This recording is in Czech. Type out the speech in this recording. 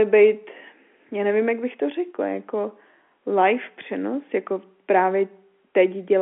být, já nevím, jak bych to řekla, jako live přenos, jako právě teď dělám